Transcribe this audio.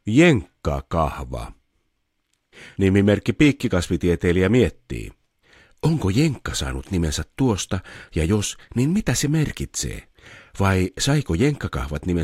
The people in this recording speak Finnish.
jenkka kahva. Nimimerkki piikkikasvitieteilijä miettii. Onko jenkka saanut nimensä tuosta, ja jos, niin mitä se merkitsee? Vai saiko jenkkakahvat nimensä